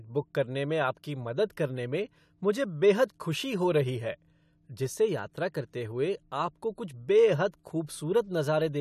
book करने में आपकी मदद करने में मुझे बेहद खुशी हो रही है, जिससे यात्रा करते हुए आपको कुछ बेहद खूबसूरत नज़ारे